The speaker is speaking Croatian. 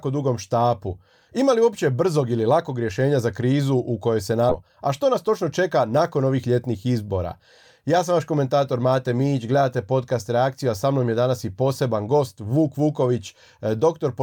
dugom štapu? Ima li uopće brzog ili lakog rješenja za krizu u kojoj se nalazimo? A što nas točno čeka nakon ovih ljetnih izbora? Ja sam vaš komentator Mate Mić, gledate podcast Reakcija, sa mnom je danas i poseban gost Vuk Vuković, e, doktor